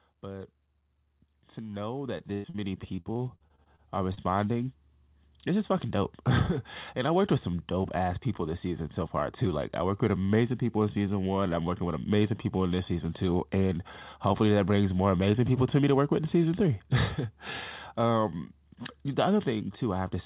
But to know that this many people are responding, it's just fucking dope. and I worked with some dope ass people this season so far too. Like I worked with amazing people in season one. I'm working with amazing people in this season too. and hopefully that brings more amazing people to me to work with in season three. um, the other thing too I have to